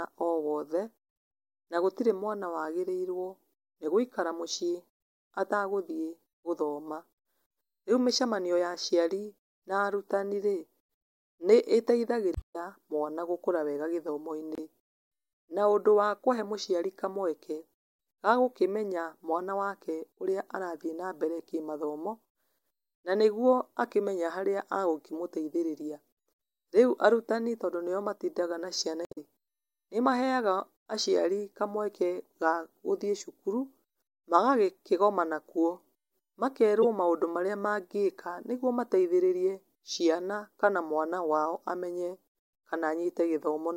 o wothe, na gũtirĩ mwana wagĩrĩirwo nĩ gũikara mũciĩ atagũthiĩ gũthoma. Rĩu mĩcemanio ya aciari na arutani rĩ, nĩ ĩteithagĩrĩria mwana gũkũra wega gĩthomo-inĩ. Na ũndũ wa kũhe mũciari kamweke, ga gũkĩmenya mwana wake ũrĩa arathiĩ na mbere kĩmathomo, na nĩguo akĩmenye harĩa agũkĩmũteithĩrĩria. Rĩu arutani tondũ nĩo matindaga na ciana rĩ, nĩ maheaga aciari kamweke ga gũthiĩ cukuru, magakĩgomana kuo, makerwo maũndũ marĩa mangĩka nĩguo mateithĩrĩrie ciana kana mwana wao amenye kana anyite gĩthomo na